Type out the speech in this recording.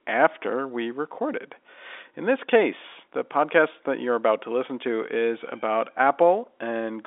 after we recorded. In this case, the podcast that you're about to listen to is about Apple and